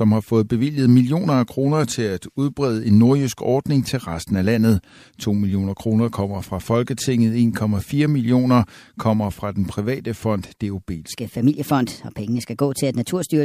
som har fået bevilget millioner af kroner til at udbrede en nordjysk ordning til resten af landet. 2 millioner kroner kommer fra Folketinget, 1,4 millioner kommer fra den private fond, det Obelske Familiefond. Og pengene skal gå til, at Naturstyrelsen